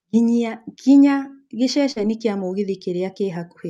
nginyia nginya gĩchecheni ya mũgithi kĩrĩa kĩhakũhĩ